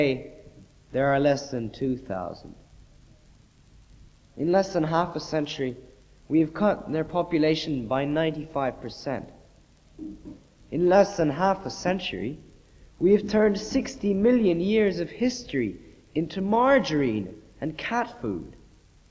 Today, there are less than 2,000. In less than half a century, we have cut their population by 95 percent. In less than half a century, we have turned 60 million years of history into margarine and cat food.